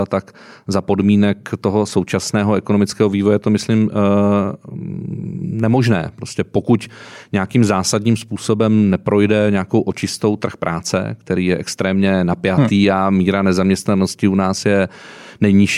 tak za podmínek toho současného ekonomického vývoje to, myslím, eh, nemožné. Prostě pokud nějakým zásadním způsobem neprojde nějakou očistou trh práce, který je extrémně napjatý hmm. a míra nezaměstnanosti u nás je nejnižší